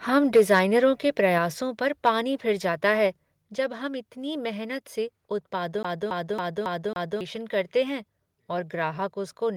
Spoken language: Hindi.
हम डिज़ाइनरों के प्रयासों पर पानी फिर जाता है जब हम इतनी मेहनत से उत्पादों क्यूरेशन करते हैं और ग्राहक उसको